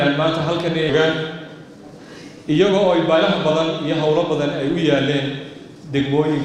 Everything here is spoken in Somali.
maanta halkan inay joogaan iyagoo oy baalaha badan iyo howlo badan ay u yaaleen degmooyinkii